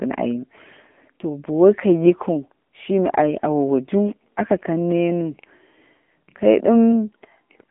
gin ayim. To bo wokai yikiu shimi ai awowo jung aka kang net mu. Kai dim